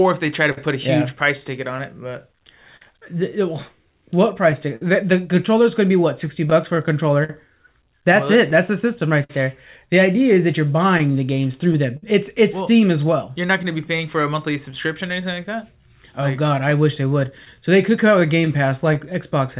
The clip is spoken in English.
if they try to put a huge yeah. price ticket on it. But the, what price ticket? The, the controller's going to be what sixty bucks for a controller. That's well, it. That's the system right there. The idea is that you're buying the games through them. It's it's well, Steam as well. You're not going to be paying for a monthly subscription or anything like that. Oh like, God, I wish they would. So they could come out with Game Pass like Xbox